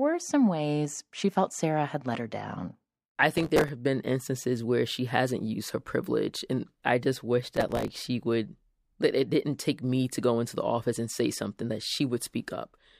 were some ways she felt Sarah had let her down. I think there have been instances where she hasn't used her privilege, and I just wish that like she would that it didn't take me to go into the office and say something that she would speak up.